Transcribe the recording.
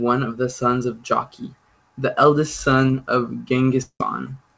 one of the sons of Jochi, the eldest son of Genghis Khan.